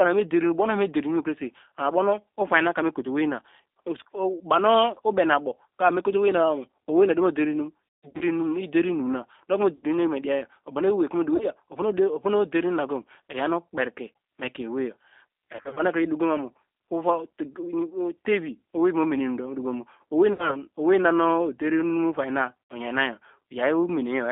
ogbanke me der inum, ubowunu evaime der inum yor krese ubownu uvai nake me kuto ewei yor banu ubene abow ka me kotu owei na, oderimu dero inum yi der inum na ubow nu ovumu inum yor krese oyor ubonu ekro yan kperke mekieyo teyi owwi mu deroinum oyina yaw umene yaw